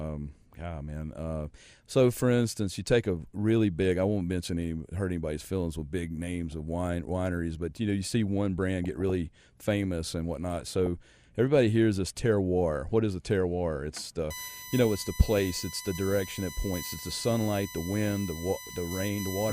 Um, God, man. Uh, so, for instance, you take a really big—I won't mention any hurt anybody's feelings with big names of wine wineries, but you know, you see one brand get really famous and whatnot. So, everybody hears this terroir. What is a terroir? It's the you know it's the place, it's the direction it points, it's the sunlight, the wind, the wa- the rain, the water,